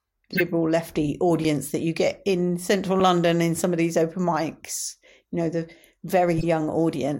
liberal lefty audience that you get in central London in some of these open mics, you know, the very young audience